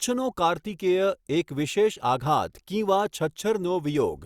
કચ્છનો કાર્તિકેય એક વિશેષ આઘાત કિંવા છચ્છરનો વિયોગ